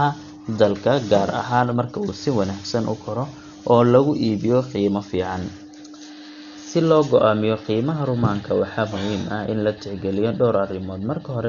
dalka, gaar ahaan marka uu si wanaagsan u koro oo lagu iibiyo qiimo fiican. Si loo go’aamiyo qiimaha rumaanka, waxaa muhiim ah in la tixgeliyo dhowr arrimood. Marka hore,